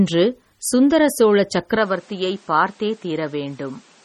இன்று சுந்தரசோழ சக்கரவர்த்தியைப் பார்த்தே தீரவேண்டும்.